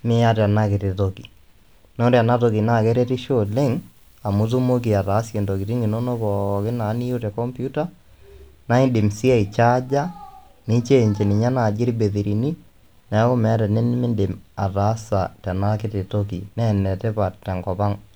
ena kiti toki. naa ore ena kiti toki keretiso oleng. amu itumoki ataasie intokitin inonok pookin niyieu te computer. naa idim sii ai charger ni nichange ninye naaji ilbetirini. neeku meeta enimidim ataasa tena kiti toki, naa ene tipat tenkop ang